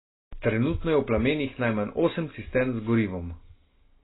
Trenutno je v plamenih najmanj osem cistern z gorivom.